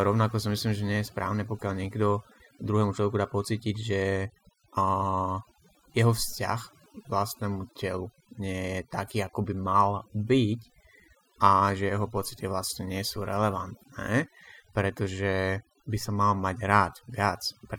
rovnako si myslím, že nie je správne, pokiaľ niekto druhému človeku dá pocítiť, že a, jeho vzťah k vlastnému telu nie je taký, ako by mal byť a že jeho pocity vlastne nie sú relevantné, pretože by sa mal mať rád viac,